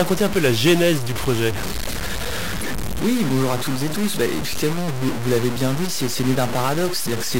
raconter un peu la genèse du projet oui, bonjour à toutes et tous. Bah, effectivement, vous, vous l'avez bien dit, c'est né d'un paradoxe. C'est-à-dire que